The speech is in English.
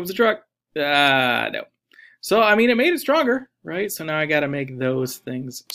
the truck. Ah, no. So, I mean, it made it stronger, right? So now I got to make those things